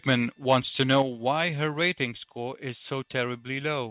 Brickman wants to know why her rating score is so terribly low.